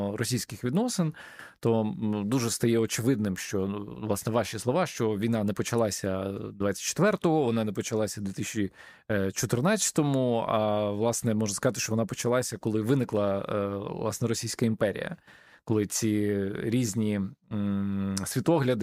відносин, то дуже стає очевидним, що ну, власне ваші слова, що війна не почалася 24-го, вона не почалася 2014-му, е, А власне можна сказати, що вона почалася, коли виникла е, власне Російська імперія. Коли ці різні світогляди